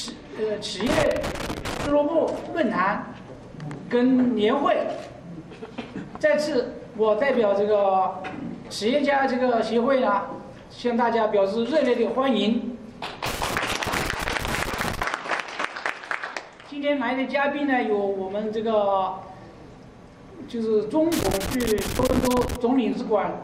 企呃企业俱乐部论坛跟年会。再次，我代表这个企业家这个协会呢，向大家表示热烈的欢迎。今天来的嘉宾呢，有我们这个。就是中国驻多伦多总领事馆